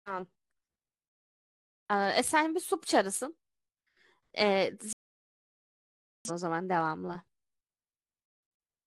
Aa, e, sen bir sup çarısın. E, o zaman devamlı.